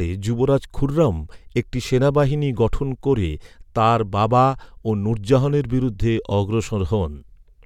যুবরাজ খুররম একটি সেনাবাহিনী গঠন ক’রে তাঁঁর বাবা ও নুরজাহানের বিরুদ্ধে অগ্রসর হন।